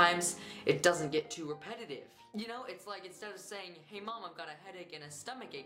times, it doesn't get too repetitive. You know, it's like instead of saying, hey mom, I've got a headache and a stomach ache